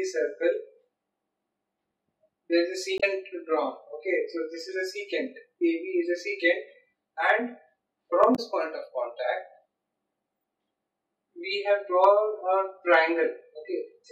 the circle, there is a secant drawn. Okay, so this is a secant. AB is a secant and from this point of contact we have drawn a triangle okay